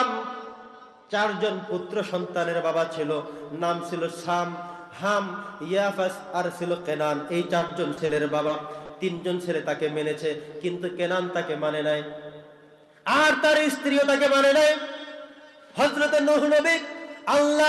চারজন পুত্র সন্তানের বাবা ছিল নাম ছিল সাম হাম ইয়াফাস আর ছিল কেনান এই চারজন ছেলের বাবা তিনজন ছেলে তাকে মেনেছে কিন্তু কেনান তাকে মানে নাই আর তার স্ত্রীও তাকে মানে নাই হজরত নবী আল্লাহর